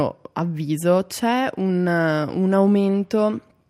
avviso, c'è un, un aumento